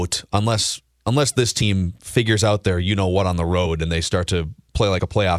out unless unless this team figures out their you know what on the road and they start to play like a playoff